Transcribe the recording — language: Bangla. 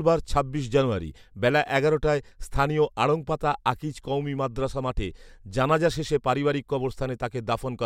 ছাব্বিশ জানুয়ারি বেলা এগারোটায় স্থানীয় আড়ংপাড়া আকিজ কওমী মাদ্রাসা মাঠে জানাযা শেষে পারিবারিক কবরস্থানে তাকে দাফন